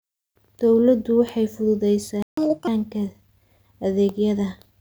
Dawladdu waxay fududaysaa helitaanka adeegyada.